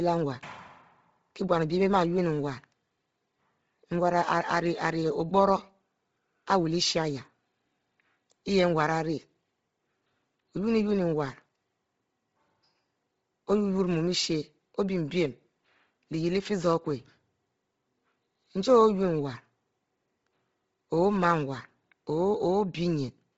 yah leh nwarri kie bon ari bie yah leh nwarri kie bon ari bie yah ma unne nwarr nuuarr ari oghro iwu leh lyiehsha yah nwarr ari ounun nwarr oyu-yori mushe obam-bam iyiech ifie zoro ku njie oun nwarr oma nwarr obie nyin